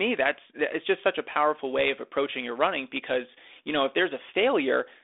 me that's it's just such a powerful way of approaching your running because, you know, if there's a failure,